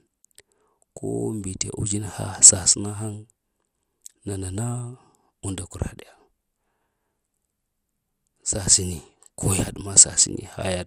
ko mbete uzhinha sasəna haŋ nana na unda kura ɗiya sasəni ko yaɗ ma sasəni, ha yaɗ